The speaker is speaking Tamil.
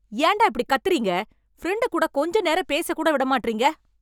ஏண்டா இப்படி கத்தறீங்க? பிரெண்டு கூட கொஞ்ச நேரம் பேச கூட விட மாட்றீங்க